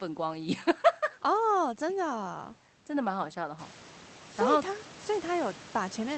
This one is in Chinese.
本光一。”哦，真的，真的蛮好笑的哈。所以他所以他有把前面